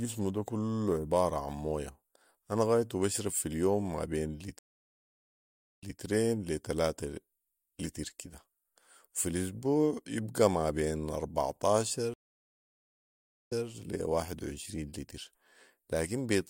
جسمه ده كله عباره عن مويه ،انا غايتو بشرب في اليوم مابين لترين لي تلاته لتر كده وفي الاسبوع يبقي ما بين اربعطاشر لي واحد وعشرين لتر ، لكن بي